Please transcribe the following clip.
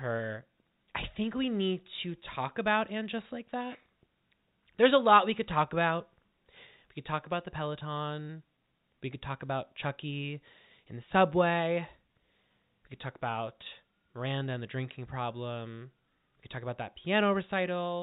her, I think we need to talk about And Just Like That. There's a lot we could talk about. We could talk about the Peloton. We could talk about Chucky in the subway. We could talk about Miranda and the drinking problem. We could talk about that piano recital.